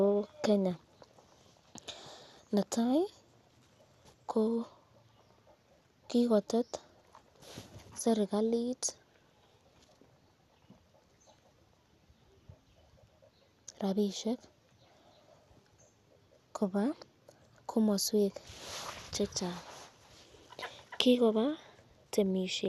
Kenya, netai ko kikotoret serikalit rapishek koba komaswek chechang, kikoba temisyet,